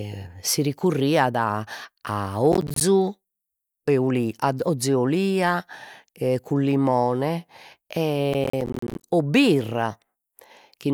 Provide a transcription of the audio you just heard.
si recurriat a ozu e oli a ozu 'e olia cun limone e o birra chi